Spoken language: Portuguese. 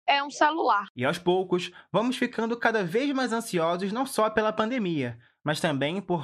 é um celular. E aos poucos, vamos ficando cada vez mais ansiosos não só pela pandemia, mas também por